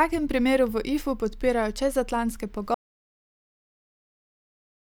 vsakem primeru v Ifu podpirajo čezatlantske pogovore